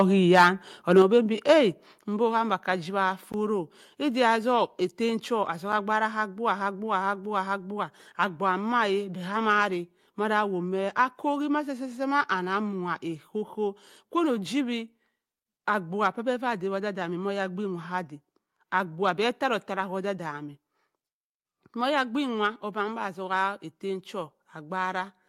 ki nyen ma oben-beh ahh! Mbo-ma amaka jiwa-ku-ofuro, ote otok etem kwu otok abaghe si abuagha-abuagha, abuagha mboma kame reh ayomeh aku-ki meh ma kame reh ayomeh aku-ki meh titi-meh akwa arok ehop-hop chi-no ojiwi, abuaghe pi beh ma dewa odim-dama moh oyagban nwa ke-deh, abuagha beh ataro otaro ka odi-dam, ma oyigbin nwa oban-beh atok etem cho agbaka